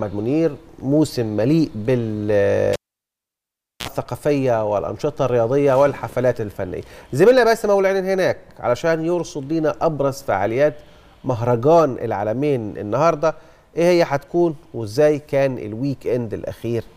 منير موسم مليء بالانشطه الثقافيه والانشطه الرياضيه والحفلات الفنيه زميلنا باسم مولعين هناك علشان يرصد لينا ابرز فعاليات مهرجان العالمين النهارده ايه هي هتكون وازاي كان الويك اند الاخير